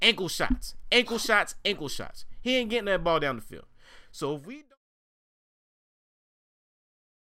Ankle shots, ankle shots, ankle shots. He ain't getting that ball down the field. So if we don't do anything in this draft, i.e.,